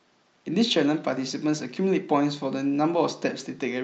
in this challenge participants accumulate points for the number of steps they take